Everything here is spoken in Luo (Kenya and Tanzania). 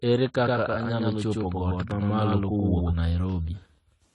Ere kaka anyalo chopo got mamalo kowuok Nairobi